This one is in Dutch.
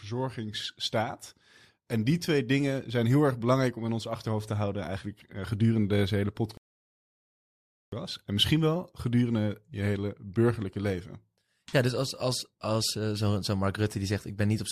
verzorgingsstaat. En die twee dingen zijn heel erg belangrijk om in ons achterhoofd te houden, eigenlijk eh, gedurende deze hele podcast. En misschien wel gedurende je hele burgerlijke leven. Ja, dus als, als, als uh, zo'n zo Mark Rutte die zegt: Ik ben niet op